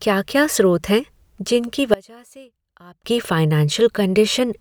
क्या क्या स्रोत हैं जिनकी वजह से आपकी फाइनेंशियल कंडीशन